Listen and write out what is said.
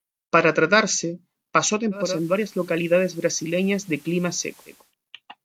Para tratarse pasó temporadas en varias localidades brasileñas de clima seco.